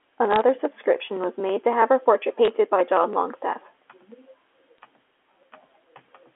Another subscription was made to have her portrait painted by John Longstaff.